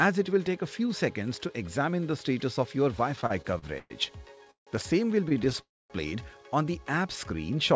as it will take a few seconds to examine the status of your Wi-Fi coverage. The same will be displayed on the app screen